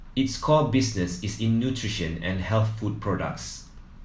its core business is in nutrition and health food products